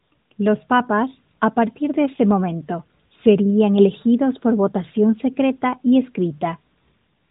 Los Papas, a partir de ese momento, serían elegidos por votación secreta y escrita.